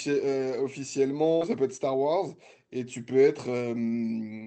euh, officiellement, ça peut être Star Wars, et tu peux être, euh,